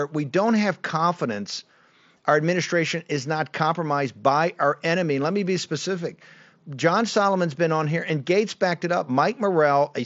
we don't have confidence. Our administration is not compromised by our enemy. let me be specific. John Solomon's been on here, and Gaetz backed it up. Mike Morrell, a